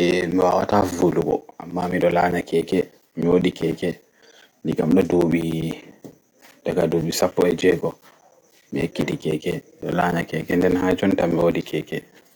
Eeh mi wawata ɓuutugo amma mi ɗo laanya keke miwooɗi keke ɗiga miɗo ɗuuɓi ɗaga ɗuuɓi sappo e jeego mi ekkiti keke nɗe haa jonta mi woɗi keke